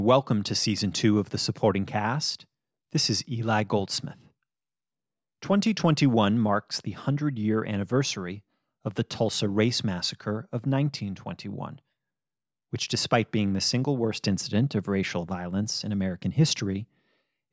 welcome to Season 2 of the supporting cast. This is Eli Goldsmith. 2021 marks the 100 year anniversary of the Tulsa Race Massacre of 1921, which, despite being the single worst incident of racial violence in American history,